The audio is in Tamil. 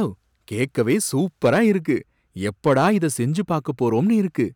கேக்கவே சூப்பரா இருக்கு, எப்படா இதை செஞ்சுப் பாக்கப் போறோம்னு இருக்கு.